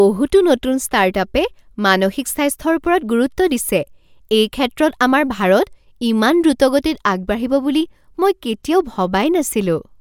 বহুতো নতুন ষ্টাৰ্টআপে মানসিক স্বাস্থ্যৰ ওপৰত গুৰুত্ব দিছে! এই ক্ষেত্ৰত আমাৰ ভাৰত ইমান দ্ৰুতগতিত আগবাঢ়িব বুলি মই কেতিয়াও ভবাই নাছিলো।